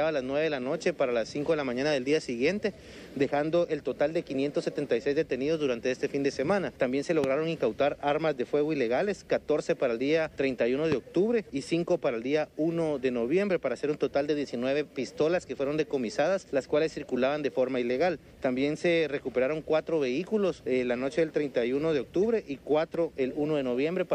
a las 9 de la noche para las 5 de la mañana del día siguiente, dejando el total de 576 detenidos durante este fin de semana. También se lograron incautar armas de fuego ilegales, 14 para el día 31 de octubre y 5 para el día 1 de noviembre, para hacer un total de 19 pistolas que fueron decomisadas, las cuales circulaban de forma ilegal. También se recuperaron cuatro vehículos eh, la noche del 31 de octubre y 4 el 1 de noviembre, para